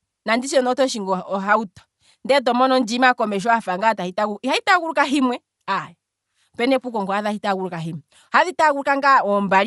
nanditye ne oto shingi ohauto nde to mono ondjima hafa tahi taaguluka opate, iha hi taaguluka himwe, aye, opuna epuko ngele owadha tahi taaguluka himwe, hadhi taguluka ngaa ombali